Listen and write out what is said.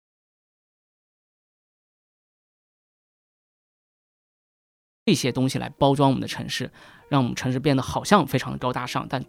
这些东西来包装我们的城市，让我们城市变得好像非常的高大上，但